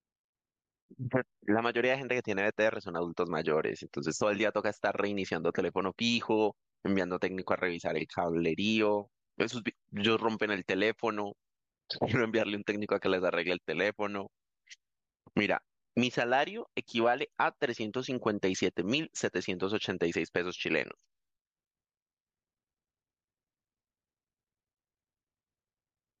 la mayoría de gente que tiene BTR son adultos mayores, entonces todo el día toca estar reiniciando teléfono fijo, enviando técnico a revisar el cablerío. Esos, vi- ellos rompen el teléfono, quiero enviarle un técnico a que les arregle el teléfono. Mira, mi salario equivale a trescientos cincuenta y y siete mil setecientos ochenta y seis pesos chilenos.